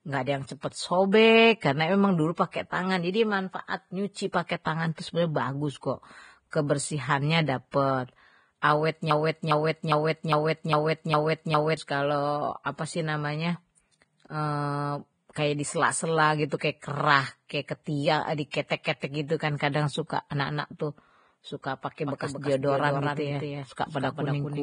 nggak ada yang cepat sobek karena emang dulu pakai tangan jadi manfaat nyuci pakai tangan terus gue bagus kok kebersihannya dapat awetnya terus kalau apa sih namanya kayak di sela-sela gitu kayak kerah kayak ketiak di ketek-ketek gitu kan kadang suka anak-anak tuh suka pakai bekas deodoran gitu ya suka pada kuning-kuning